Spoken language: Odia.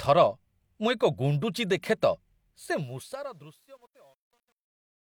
ଥର ମୁଁ ଏକ ଗୁଣ୍ଡୁଚି ଦେଖେ ତ ସେ ମୂଷାର ଦୃଶ୍ୟ ମୋତେ ଅସହ୍ୟ ବୋଧ ହୁଏ।